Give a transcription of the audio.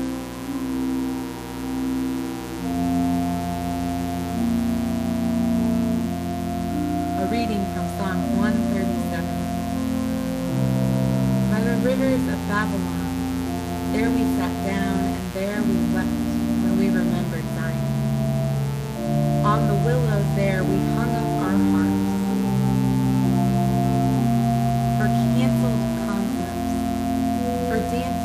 of Babylon. There we sat down, and there we wept when we remembered Zion. On the willows there we hung up our harps. For canceled concepts, for dances